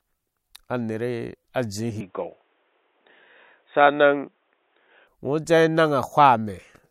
a nere jehi egou. sanan ŋo jeeh a naŋ a hwaa ame